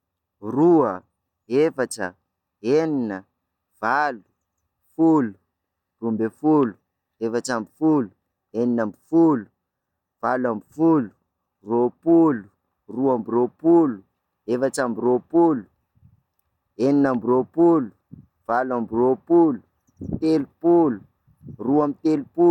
Roa, efatra, enina, valo, folo, roa amby folo, efatra amby folo, enina amby folo, valo amby folo, roapolo, roa amby roapolo, efatra amby roapolo, enina amby roapolo, valo amby roapolo, telopolo, roa amby telopolo,